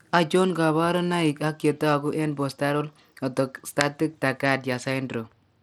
Achon kaborunoik ak chetogu eng'postural orth0static tachcardia syndrome